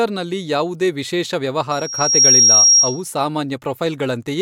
ಟ್ವಿಟರ್ನಲ್ಲಿ ಯಾವುದೇ ವಿಶೇಷ ವ್ಯವಹಾರ ಖಾತೆಗಳಿಲ್ಲ. ಅವು ಸಾಮಾನ್ಯ ಪ್ರೊಫೈಲ್ಗಳಂತೆಯೇ